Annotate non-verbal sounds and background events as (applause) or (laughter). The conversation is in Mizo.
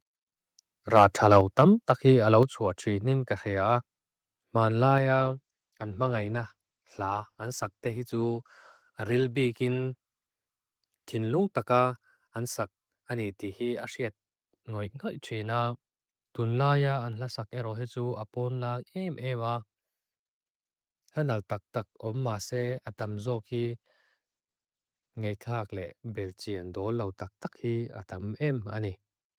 (hesitation) Ra tsalaw tam takhi alau tsua chihnin kahia. Man laa ya anma ngay na thaa an tsag tehi ju arilbikin. Tinlung taka an tsag anitihi asiat. Ngoik ngay china tunlaa ya an laa sag e rohiju apon laa em ema. (hesitation) Hanal tak tak om maase atam zoki. (hesitation) Ngay khaak le bel chiyan do lau tak tak hi atam ema ni.